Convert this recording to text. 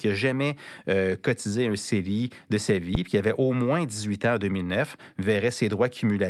qui n'a jamais euh, cotisé un CELI de sa vie, puis qui avait au moins 18 ans en 2009, verrait ses droits cumulatifs